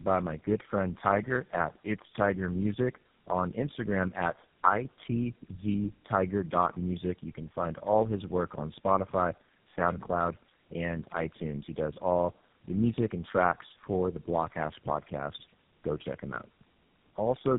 by my good friend Tiger at It's Tiger Music on Instagram at itztiger.music. You can find all his work on Spotify, SoundCloud, and iTunes. He does all the music and tracks for the Blockhash podcast. Go check him out. Also,